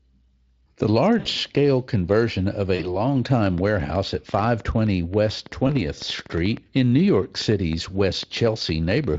The large scale conversion of a long-time warehouse at 520 West 20th Street in New York City's West Chelsea neighborhood